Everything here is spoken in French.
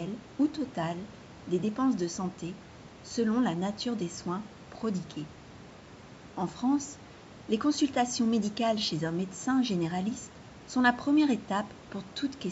ou total des dépenses de santé selon la nature des soins prodigués. En France, les consultations médicales chez un médecin généraliste sont la première étape pour toute